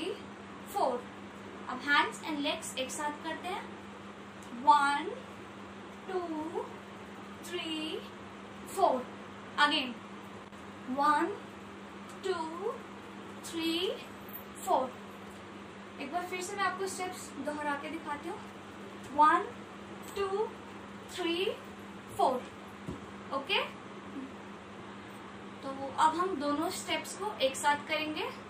Four अब hands and legs एक साथ करते हैं one two three four again one two three four एक बार फिर से मैं आपको स्टेप्स दोहरा के दिखाती हूँ one two three four okay okay? अब हम दोनों स्टेप्स को एक साथ करेंगे